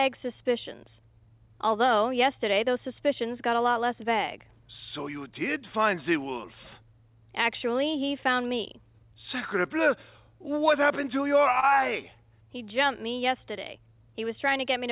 suspicions. Although, yesterday, those suspicions got a lot less vague. So you did find the wolf? Actually, he found me. Sacre bleu! What happened to your eye? He jumped me yesterday. He was trying to get me to